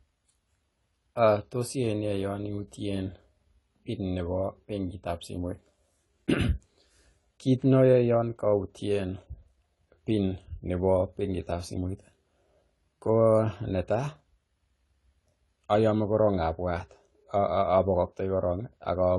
Tos iyai nee yon iyutien PIN nebo benkit ab simoit? Kit ne ayae yon kautyen PIN nebo bengit ab simoit ko netai ayome korong abwat, abakaktoi korong ak